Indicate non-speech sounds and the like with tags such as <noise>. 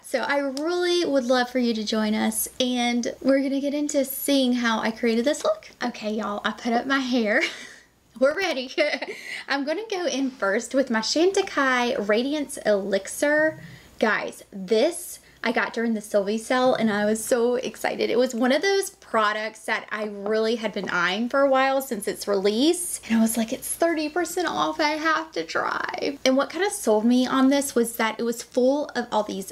So I really would love for you to join us and we're gonna get into seeing how I created this look. Okay, y'all, I put up my hair. <laughs> we're ready. <laughs> I'm going to go in first with my Chantecaille Radiance Elixir. Guys, this I got during the Sylvie sale and I was so excited. It was one of those products that I really had been eyeing for a while since its release. And I was like, it's 30% off, I have to try. And what kind of sold me on this was that it was full of all these